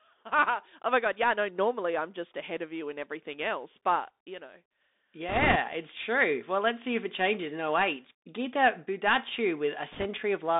oh my god, yeah, no, normally I'm just ahead of you in everything else, but you know. Yeah, it's true. Well, let's see if it changes in 08. Gita Budachu with A Century of